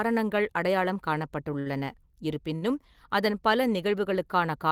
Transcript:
காரணங்கள் அடையாளம் காணப்பட்டுள்ளன; இருப்பினும், அதன் பல நிகழ்வுகளுக்கான